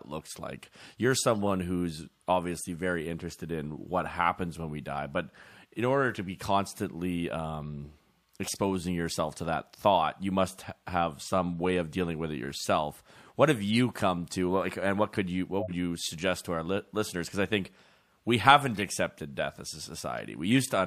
looks like. You're someone who's obviously very interested in what happens when we die, but in order to be constantly um, exposing yourself to that thought, you must have some way of dealing with it yourself. What have you come to, like, and what could you, what would you suggest to our li- listeners? Because I think we haven't accepted death as a society. We used to